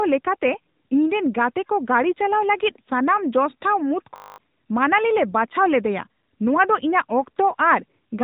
ᱞᱮᱠᱟᱛᱮ, ᱤᱧ ᱨᱮᱱ ᱜᱟᱛᱮᱠᱚ ᱜᱟᱹᱰᱤ ᱪᱟᱞᱟᱣ ᱞᱟᱹᱜᱤᱫ ᱥᱟᱱᱟᱢ ᱡᱚᱥ ᱴᱷᱟᱶ ᱢᱩᱫᱽ ᱢᱟᱱᱟᱞᱤᱞᱮ ᱵᱟᱪᱷᱟᱣ ᱞᱮᱫᱮᱭᱟ? ᱱᱚᱶᱟ ᱫᱚ ᱤᱧᱟᱹᱜ ᱚᱠᱛᱚ ᱟᱨ